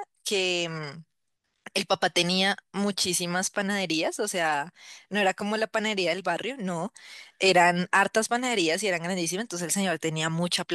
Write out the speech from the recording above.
que, mm, El papá tenía muchísimas panaderías, o sea, no era como la panadería del barrio, no, eran hartas panaderías y eran grandísimas, entonces el señor tenía mucha